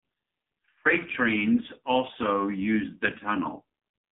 Freight trains also use the tunnel.